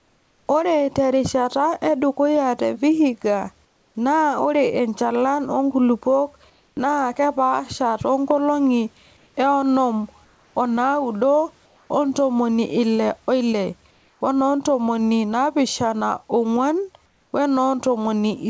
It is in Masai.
Ore te rishata edukuya te Vihiga naa ore enchalan oonkulupuok naa kepaasha te nkolong eonom onaaudo o ntomoni Ile oile wene ntomoni naapishana oong'wan wenoo ntomoni